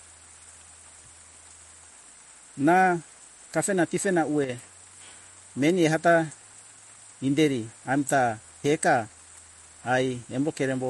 na kafen tifena uwe meni ata inderi amta eka ai embo kerembo